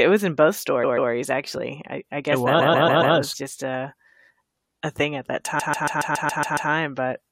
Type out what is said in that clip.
it was in both stories actually. I, I guess it that was. was just a a thing at that time, but